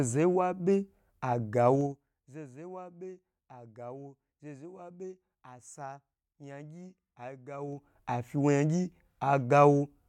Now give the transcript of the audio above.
zo ho yi wo be agawo, zo zo yi wa be agawo zozo yi wa be asa ya gyi agawo afiwo ya gyi agawo